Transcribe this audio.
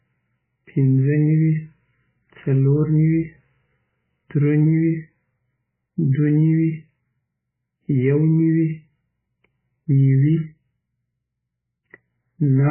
پنځه نوی څلور نوی درونوی دو نوی یو نوی نوی نه